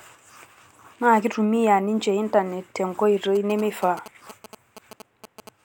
naa kitumia ninche internet tenkae oitoi nemeifaa.